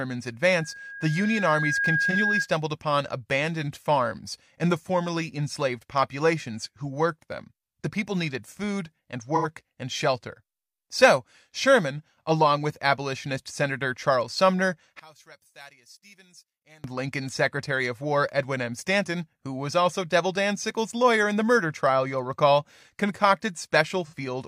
Sherman's advance, the Union armies continually stumbled upon abandoned farms and the formerly enslaved populations who worked them. The people needed food and work and shelter. So, Sherman, along with abolitionist Senator Charles Sumner, House Rep Thaddeus Stevens, and Lincoln's Secretary of War Edwin M. Stanton, who was also Devil Dan Sickles' lawyer in the murder trial, you'll recall, concocted Special Field